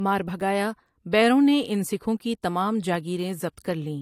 ماربھگایا بیروں نے ان سکھوں کی تمام جاگیریں ضبط کر لیں ۔